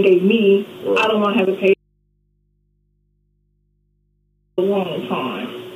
gave me, I don't want to have to pay long time.